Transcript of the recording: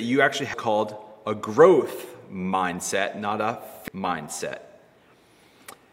you actually have called a growth mindset, not a mindset.